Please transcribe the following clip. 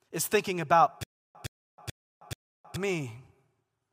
is thinking about me.